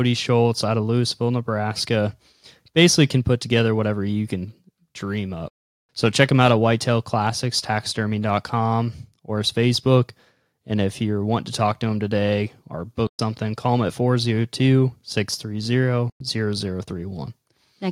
Schultz out of Louisville, Nebraska. Basically, can put together whatever you can dream up. So check them out at whitetailclassicstaxidermy.com or his Facebook. And if you want to talk to him today or book something, call him at 402 630 0031.